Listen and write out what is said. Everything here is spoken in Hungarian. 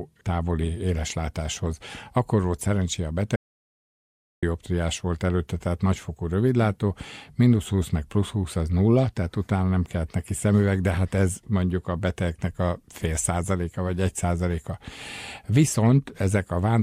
távoli éleslátáshoz. Akkor volt szerencséje a betegnek, dioptriás volt előtte, tehát nagyfokú rövidlátó, mínusz 20 meg plusz 20 az nulla, tehát utána nem kellett neki szemüveg, de hát ez mondjuk a betegnek a fél százaléka vagy egy százaléka. Viszont ezek a vándor